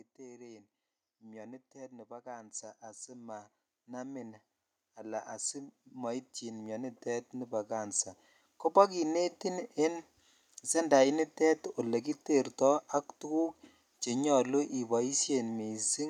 cheketren mioniten ni bo cancer asimanam ala simoityin mionitet nibo cancer koba kinetin en senda initet ole kiterto ak tuguk chenyou ibioshen missing